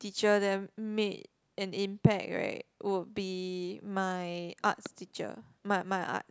teacher that made an impact right would be my Arts teacher my my Art